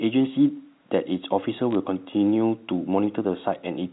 agency that its officers will continue to monitor the site and its